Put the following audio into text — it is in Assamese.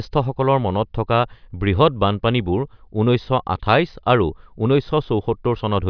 বয়োজ্যেষ্ঠসকলৰ মনত থকা বৃহৎ বানপানীবোৰ ১৯২৮ আৰু ১৯৭৪ চনত